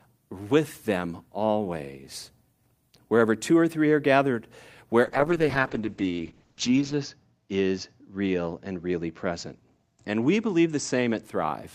with them always. Wherever two or three are gathered, wherever they happen to be, Jesus is real and really present. And we believe the same at Thrive.